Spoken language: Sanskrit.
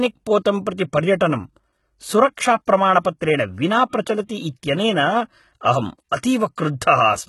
पोतं प्रति पर्यटनं, सुरक्षाप्रमाणपत्रेण विना प्रचलति इत्यनेन अहम् अतीव क्रुद्धः अस्मि।